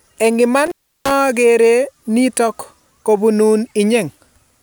Eng' iman komakere nitok kubunun inye